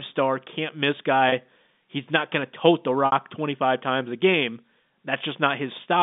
star, can't miss guy. He's not going to tote the rock 25 times a game. That's just not his